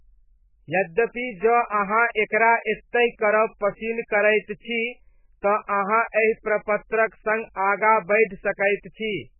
यद्यपि जँ अहाँ एकरा एतहि करब पसिन्न करैत छी तँ अहाँ एहि प्रपत्रक सङ्ग आगाँ बढ़ि सकैत छी।